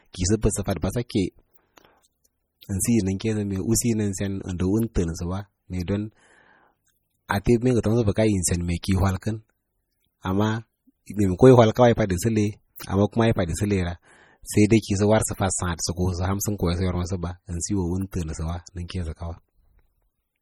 kiyi sə bədə, sə fad ɓasa ke ən siya nə kêêsə u siyo nən sen ən un təə nə wa don ate mee ngə tom bəkan yín kem kiyi hol kən amma maima ko yí hol kawaí yi fad yí sə, saí kuma yi yau faɗa kíyi war sə fad saãd so kosə a har sə kosəɓa ən siyo bən təə nəsə ba.